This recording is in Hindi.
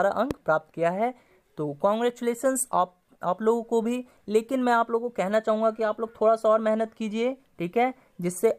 अंक प्राप्त किया है तो कॉन्ग्रेचुलेसन्स आप आप लोगों को भी लेकिन मैं आप लोगों को कहना चाहूँगा कि आप लोग थोड़ा सा और मेहनत कीजिए ठीक है जिससे